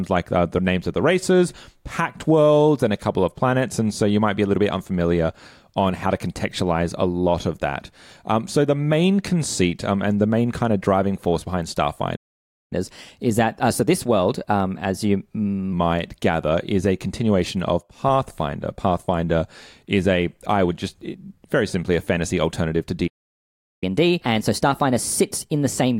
like uh, the names of the races, Pact Worlds and a couple of planets. And so you might be a little bit unfamiliar on how to contextualize a lot of that. Um, so the main conceit um, and the main kind of driving force behind Starfinders is that uh, so this world, um, as you might gather, is a continuation of Pathfinder. Pathfinder is a I would just very simply a fantasy alternative to D&D. And so Starfinder sits in the same